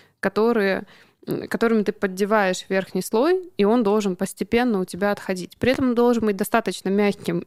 которые которыми ты поддеваешь верхний слой, и он должен постепенно у тебя отходить. При этом он должен быть достаточно мягким